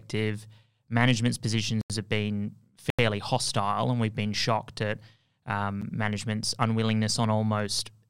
perspective, management's positions have been fairly hostile, and we've been shocked at um, management's unwillingness on almost